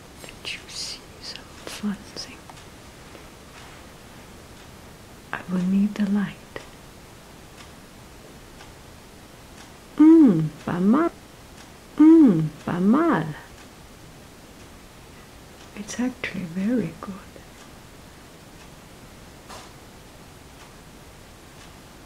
you see some fun thing I will need the light. Mmm, pas mal. It's actually very good.